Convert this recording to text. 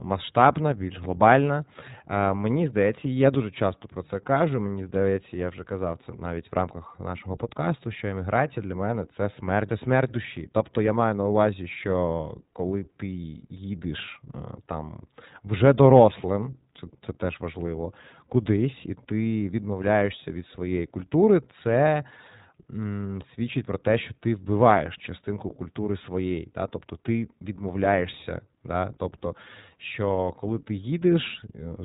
масштабна, більш глобальна. Е, мені здається, я дуже часто про це кажу. Мені здається, я вже казав це навіть в рамках нашого подкасту, що еміграція для мене це смерть, смерть душі. Тобто я маю на увазі, що коли ти їдеш е, там вже дорослим. Це це теж важливо кудись, і ти відмовляєшся від своєї культури. Це свідчить про те, що ти вбиваєш частинку культури своєї, да? тобто ти відмовляєшся. Да? Тобто, що коли ти їдеш е,